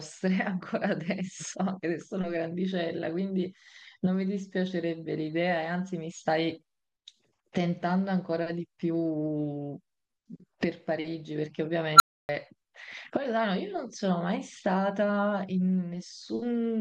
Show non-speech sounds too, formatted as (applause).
giostre (laughs) ancora adesso, anche se sono grandicella, quindi... Non mi dispiacerebbe l'idea e anzi mi stai tentando ancora di più per Parigi, perché ovviamente... Poi, Milano, io non sono mai stata in nessun